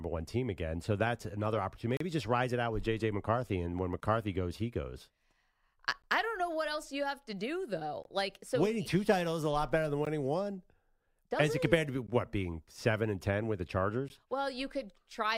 one team again. So that's another opportunity. Maybe just ride it out with JJ McCarthy, and when McCarthy goes, he goes. I, I don't know what else you have to do though. Like so, winning two titles a lot better than winning one. Doesn't, As compared to what being seven and ten with the Chargers? Well, you could try